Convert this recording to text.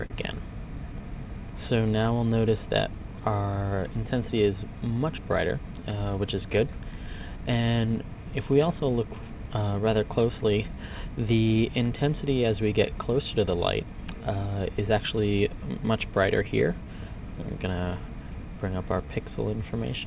again. So now we'll notice that our intensity is much brighter, uh, which is good. And if we also look uh, rather closely, the intensity as we get closer to the light uh, is actually much brighter here. I'm gonna bring up our pixel information.